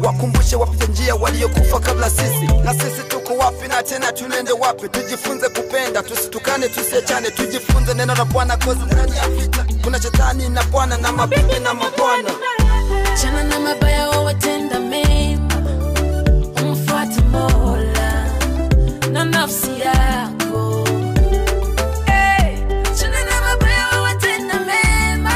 wakumbushe wapita njia waliokufa kabla sisi na sisi tuko wapi na tena tunende wapi tujifunze kupenda tusitukane tusiachane tujifunze neno la bwana kozi ndani ya vita kuna shetani na bwana na mabibi na mabwana